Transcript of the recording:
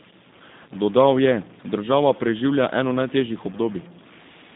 Dodal je: "Država preživlja eno najtežjih obdobij.